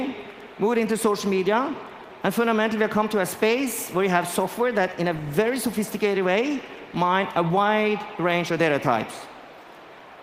moved into social media, and fundamentally we come to a space where you have software that in a very sophisticated way mine a wide range of data types.